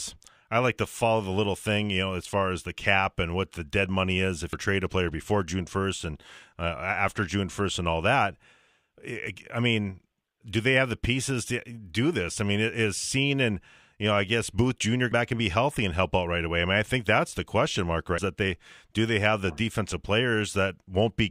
I like to follow the little thing, you know, as far as the cap and what the dead money is if or trade a player before June 1st and uh, after June 1st and all that. I mean, do they have the pieces to do this? I mean, it is seen and. In- you know, I guess Booth Jr. going back and be healthy and help out right away? I mean, I think that's the question mark right that they do they have the defensive players that won't be